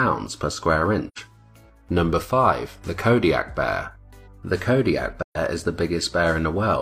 pounds per square inch. Number 5. The Kodiak Bear The Kodiak bear is the biggest bear in the world.